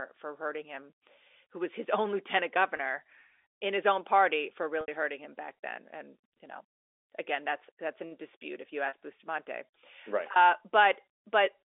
for hurting him, who was his own lieutenant governor in his own party for really hurting him back then. And, you know, again, that's, that's in dispute if you ask Bustamante. Right. Uh, but, but